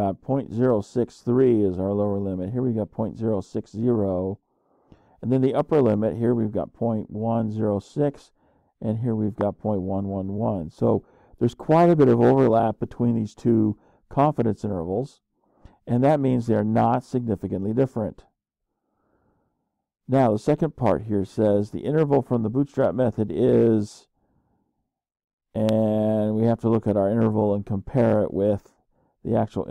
got 0.063 is our lower limit. Here we've got 0.060. And then the upper limit, here we've got 0.106, and here we've got 0.111. So there's quite a bit of overlap between these two confidence intervals, and that means they're not significantly different. Now, the second part here says the interval from the bootstrap method is, and we have to look at our interval and compare it with the actual